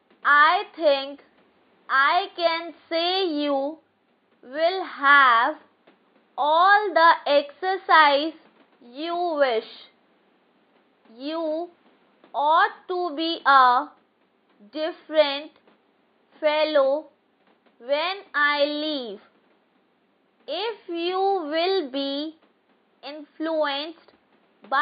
I think I can say you will have all the exercise you wish. You ought to be a different fellow when I leave. If you will be influenced